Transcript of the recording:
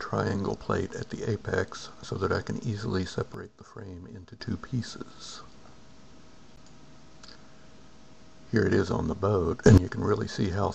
triangle plate at the apex so that I can easily separate the frame into two pieces. Here it is on the boat, and you can really see how